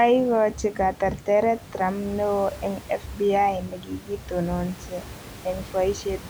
igachi katerteret trump newoo en FBI negigitononsi en poisiet